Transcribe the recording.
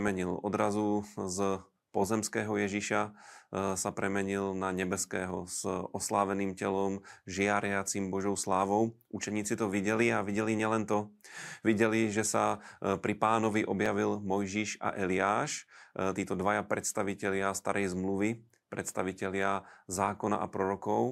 premenil odrazu z pozemského Ježiša e, sa premenil na nebeského s osláveným telom, žiariacím Božou slávou. Učeníci to videli a videli nielen to. Videli, že sa e, pri pánovi objavil Mojžiš a Eliáš, e, títo dvaja predstavitelia starej zmluvy, predstavitelia zákona a prorokov